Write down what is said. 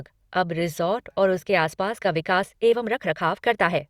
अब रिज़ॉर्ट और उसके आसपास का विकास एवं रखरखाव करता है।